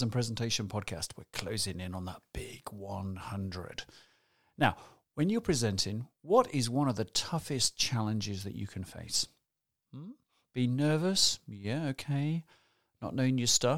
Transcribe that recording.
and Presentation Podcast. We're closing in on that big 100. Now, when you're presenting, what is one of the toughest challenges that you can face? Hmm? Be nervous? Yeah, okay. Not knowing your stuff?